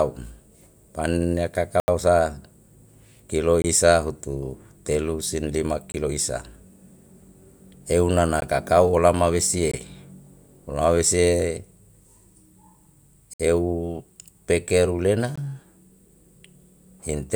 panen kakao sa kilo isa hutu telu sin lima kilo isa eu nana kakao lama wesie lama wesie eu pekeru lena inten